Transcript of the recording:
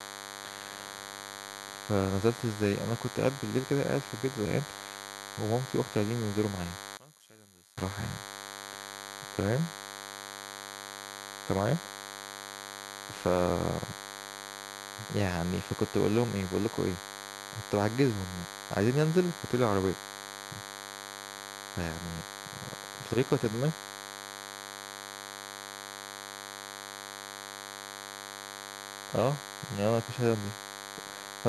فنزلت ازاي أنا كنت قاعد بالليل كده قاعد في البيت زهقان ومامتي وأختي عايزين ينزلوا معايا وأنا مكنتش عايز أنزل الصراحة يعني تمام أنت معايا ف يعني فكنت بقول لهم إيه بقول لكم إيه كنت بعجزهم يعني عايزين ينزل هاتولي عربية فيعني آه، بطريقة ما اه يعني أنا مكنتش عايز أنزل